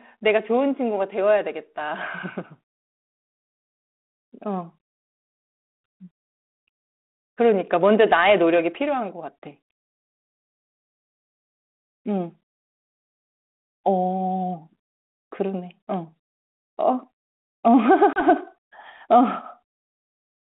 내가 좋은 친구가 되어야 되겠다. 어, 그러니까 먼저 나의 노력이 필요한 것 같아. 응. 어, 그러네. 어, 어, 어, 어,